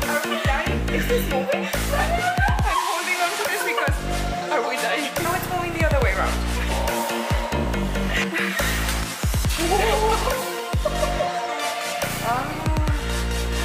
Are we dying? Is this moving?